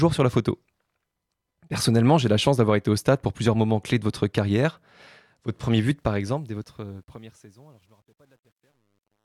sur la photo. Personnellement, j'ai la chance d'avoir été au stade pour plusieurs moments clés de votre carrière. Votre premier but, par exemple, dès votre euh, première saison. Alors, je ne me rappelais pas de l'adversaire, moi, mais je me